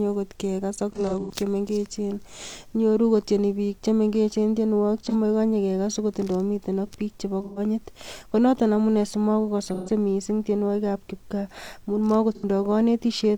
okot kekas ak lakook chemengechen. Inyooru kotieni biik che mengechen tienwogiik, chemokikonyee kekas akot indomiten ak bik chemokinyiit. Konoton amune simokokosoksei missing tienwogikab kipgaa amun mokotindoi konetishiet